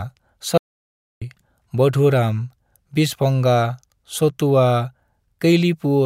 Budhuram, Bichhbhanga, Chatua, Kailipur